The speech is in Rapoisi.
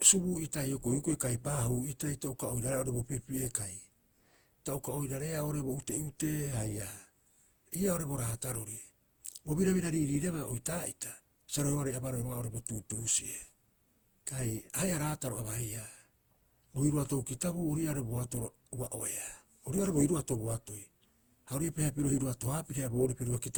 subuu'itai hioko'i hukue kai paahuu'itai ta uka oirareea oo'ore bo pipi'e kai ta uka oirareea oo'ore bo ute'utee haia ii'aa oo'ore bo raatarori. Bo birabira riiriireba oitaa'ita, sa roheoarei abaroe roga'a oo'ore bo tuutuusi'e, kai ahe'a raataro a baiia. Bo hiruatou kitabuu ori ii'aa oo'ore bo atoro ua'oeaa, ori ii'aa bo hiruato bo atoi, ha ori iipii haia hiruato- haa piri boorii piro bioga kita-